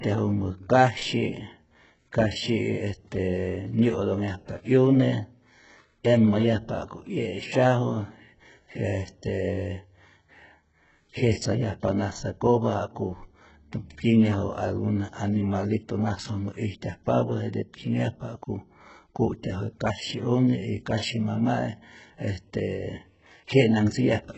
ijtyajumä kasyi, kasyi'i este nyä'otonhyajpa 'yune, 'yanhmayajpa ja'ku 'ye'syaju je este jyejtzayajpa nasakopa'k ja'ku pyinhyaju algun animalito nasojmä ijtyajpapä, jete pyinhyajpa ja'ku ku'tyaju je kasyi'une' y kasyi mama'i este jye'nanhtzi'yajpa